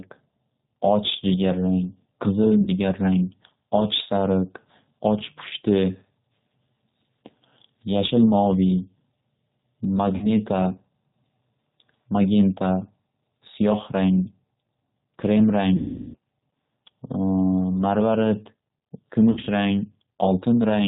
och jigarrang, qizil jigarrang, och sariq, och pushti, yashil moviy, magneta, magenta, siyoh rang, krem rang, marvarid, kumush rang, oltin rang,